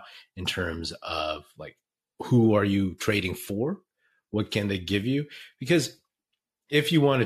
in terms of like who are you trading for? What can they give you? Because if you want to